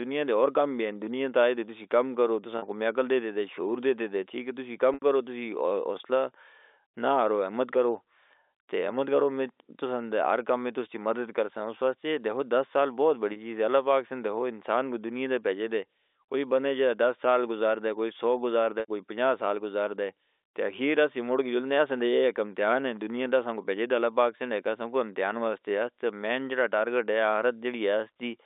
دنیا دے اور کام بھی ہیں، دنیا تاہی دے تسی کام کرو، تسان کو میعقل دے دے دے شعور دے دے۔ ٹھیک ہے، تسی کام کرو، تسی حوصلہ نہ آرو، احمد کرو تے احمد کرو، تسان دے ہر کام میں تسی مدد کرسان۔ بس کہ دیکھو، دس سال بہت بڑی چیز ہے۔ اللہ پاکسن دیکھو انسان کو دنیا دے بھیجے دے، کوئی بندہ جارہ دس سال گزار دے، کوئی سو گزار دے، کوئی پچاس سال گزار دے تو اخیر اسی مڑ کے جلنے ہیں سن دے۔ یہ ایک امتحان ہے دنیا دا سن کو بھیجے دے اللہ پاکسن ایک قسم کو امتحان واسطے ہے۔ اس تا مین جڑا تارگٹ ہے آخرت جڑی ہے اس دی.